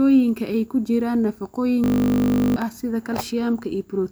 cuntooyinka ay ku jiraan nafaqooyinka ah sida calcium iyo